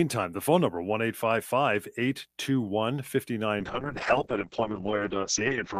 meantime, the phone number 1-855-821-5900, help at employmentlawyer.ca. And for